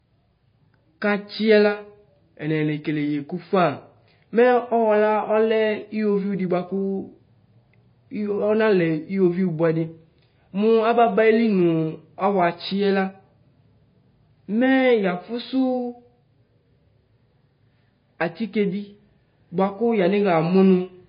katsiyɛla ɛnayi nekele yeku faa mɛ ɔwɔla ɔlɛ iwoviʋ di buaku iwo ɔnalɛ iwoviʋ bʋɛdi. Mʋ ababa ayili nʋ ɔwɔ atsiyɛ la, mɛ yafusu atikedi buaku yanixla amʋnʋ